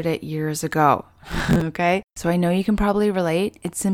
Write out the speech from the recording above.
it years ago. okay. So I know you can probably relate. It's